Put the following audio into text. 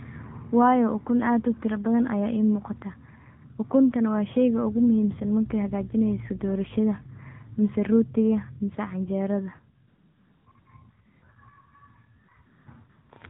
wayo ukun aad u tirabadan aya ii muqata. Ukuntan waa shayga ogu muhiimsan marka hagajineyso dorshaha mise rotiga mise canjeerada.